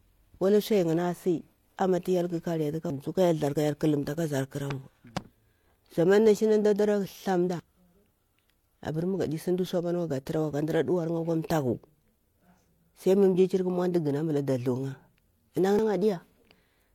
suna dimi tsuwa ka hyel ƙalumta kaza ƙaram buru zaman na shina nata ra thamɗa abur mu gadi ra sintu su apani wa gaturawa kan ɗuwa 'ya akwa thaku sai mjirjini muntu ghana ambula ɗa thu'ya nan na a diya